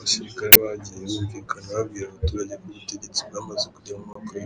Abasirikare bagiye bumvikana babwira abaturage ko ubutegetsi bwamaze kujya mu maboko